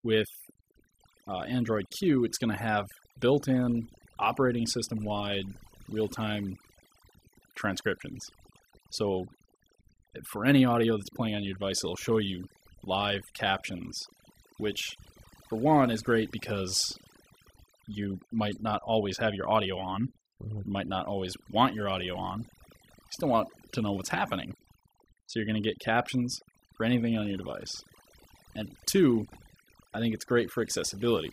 With uh, Android Q, it's going to have built-in operating system-wide real-time transcriptions. So for any audio that's playing on your device, it'll show you live captions, which for one is great because you might not always have your audio on, mm-hmm. might not always want your audio on. You still want to know what's happening. So you're going to get captions for anything on your device. And two, I think it's great for accessibility.